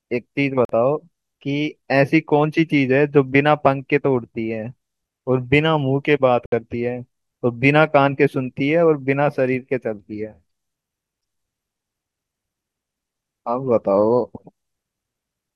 एक चीज बताओ कि ऐसी कौन सी चीज है जो बिना पंख के तो उड़ती है और बिना मुंह के बात करती है और बिना कान के सुनती है और बिना शरीर के चलती है अब बताओ